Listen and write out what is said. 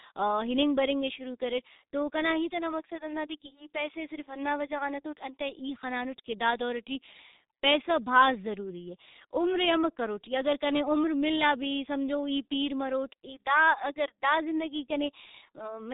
اِننگ برنگ ئے شروع کریر تو کنا ہیت ئنا مقصد ہندادے کہ ای پیسہ ئے صرف ہندا وجہ غان ہتوٹ انتئے ای خنانٹ کہ دا دور ٹی پیسہ بھاز ضروری اے۔ عمر ئے ہمر کروٹ ای اگر کنے عمر ملا بھی ای سمجھو ای پیر مروٹ ای دا اگر دا زندگی کنے مطلب